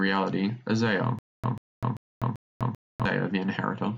reality Izaya, Izaya the Inheritor.